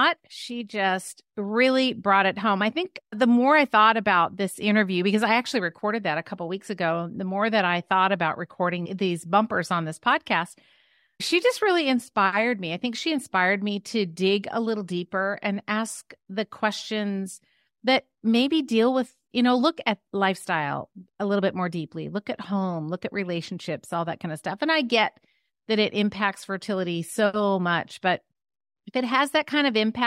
She just really brought it home. I think the more I thought about this interview, because I actually recorded that a couple weeks ago, the more that I thought about recording these bumpers on this podcast, she just really inspired me. I think she inspired me to dig a little deeper and ask the questions that maybe deal with, you know, look at lifestyle a little bit more deeply, look at home, look at relationships, all that kind of stuff. And I get, that it impacts fertility so much. But if it has that kind of impact,